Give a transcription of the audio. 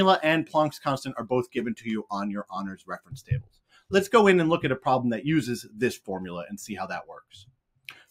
and Planck's constant are both given to you on your honors reference tables. Let's go in and look at a problem that uses this formula and see how that works.